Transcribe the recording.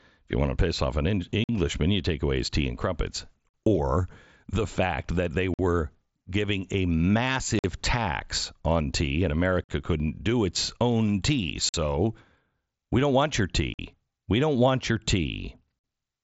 if you want to piss off an Englishman, you take away his tea and crumpets. Or the fact that they were giving a massive tax on tea, and America couldn't do its own tea. So we don't want your tea. We don't want your tea.